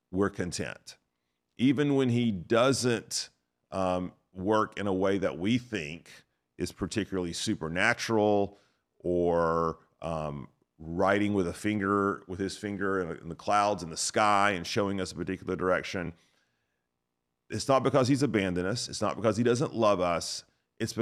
we're content even when he doesn't um, work in a way that we think is particularly supernatural or um, writing with a finger with his finger in, in the clouds in the sky and showing us a particular direction it's not because he's abandoned us it's not because he doesn't love us it's